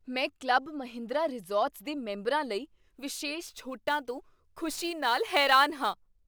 ਮੈਂ club Mahindra resorts ਦੇ ਮੈਂਬਰਾਂ ਲਈ ਵਿਸ਼ੇਸ਼ ਛੋਟਾਂ ਤੋਂ ਖ਼ੁਸ਼ੀ ਨਾਲ ਹੈਰਾਨ ਹਾਂ।